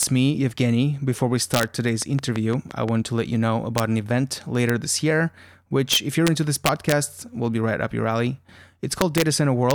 me, Evgeny. Before we start today's interview, I want to let you know about an event later this year, which, if you're into this podcast, will be right up your alley. It's called Data Center World